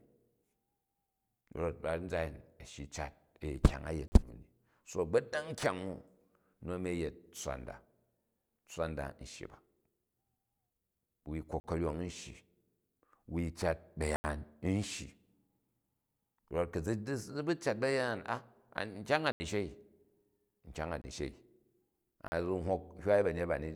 rot konzan a̱yin a̱shyi u cat kyang a yet nna ni. So a̱gbodang kyang u nu a̱ni a̱ yet tsswa nda, tsswa nda n shyi ba, nui kok ka̱ryang n shyi, wui cat bayaan n shyi. Rot ku̱ zi si bu cat ba̱yaan a̱ nkya̱ng a ni shei, nkyang a ni shei an hok hwaai ba̱nyet